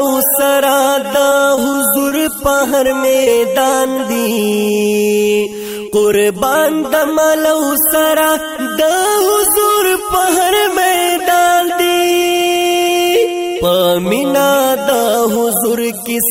सरादा हुजूर पहर दान दी कुर्बान दमलो सरा दुर पहर में डाल दी पमीन हुजूर की